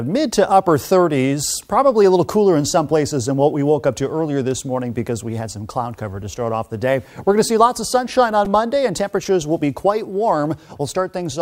mid to upper 30s, probably a little cooler in some places than what we woke up to earlier this morning because we had some cloud cover to start off the day. We're going to see lots of sunshine on Monday and temperatures will be quite warm. We'll start things